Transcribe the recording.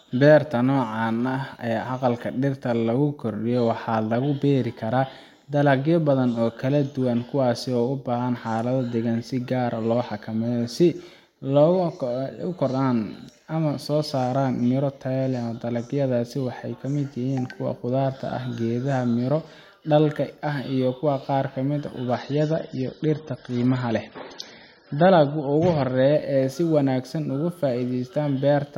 beerta noocaan ah ee ah aqalka dhirta lagu koriyo waxaa lagu beeri karaa dalagyo badan oo kala duwan kuwaas oo u baahan xaalado deegaan oo si gaar ah loo xakameeyo si ay u kortaan una soo saaraan miro tayo leh dalagyadaas waxaa ka mid ah kuwa khudradda ah, geedaha miro dhalka ah iyo qaar ka mid ah ubaxyada iyo dhirta qiimaha leh dalagga ugu horreeya ee si wanaagsan uga faa’iideysta beertan